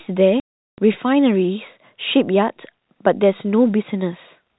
there refineries shipyards but there's no business